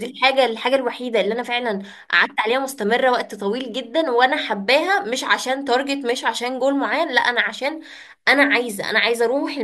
الحاجة الحاجة الوحيدة اللي انا فعلا قعدت عليها مستمرة وقت طويل جدا وانا حباها مش عشان تارجت مش عشان جول معين لا انا عشان انا عايزة انا عايزة اروح